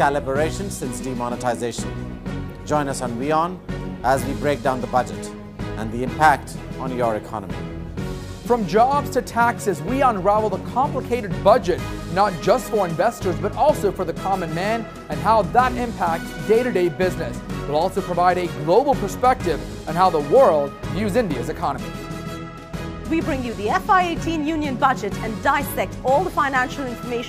calibration since demonetization. Join us on WION as we break down the budget and the impact on your economy. From jobs to taxes, we unravel the complicated budget, not just for investors, but also for the common man and how that impacts day-to-day -day business. We'll also provide a global perspective on how the world views India's economy we bring you the FY18 union budget and dissect all the financial information